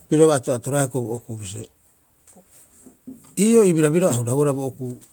Piroraba ato'atoraeaa hioko'i bo okuu bisio, ii'oo ii birabirao a hurahuara bo okuu,